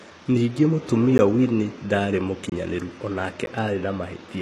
Ningi͂, Mu͂tumia Winnie ndaari͂ mu͂kinyani͂ru o nake aari͂ na mahi͂tia.